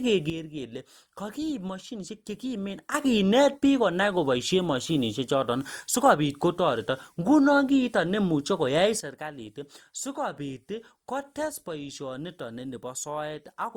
kegeer kele kogiib moshinishek chegimeen ak kineet biik konai koboishen moshinishek chuton sigobiit kotoretok, ngunon kiiton nemuche koyai serlakishek sigobiit iih kotes boishoniton inibo soet ak